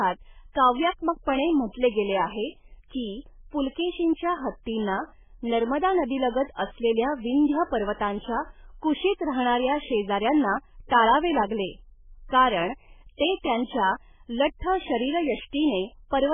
काव्यात्मकपणे म्हटले गेले आहे की, पुलकेशीनच्या हत्तींना नर्मदा नदीलगत असलेल्या विंध्य पर्वतांच्या कुशीत राहणाऱ्या शेजाऱ्यांना टाळावे लागले, कारण 'ते त्यांच्या लठ्ठ शरीरयष्टीने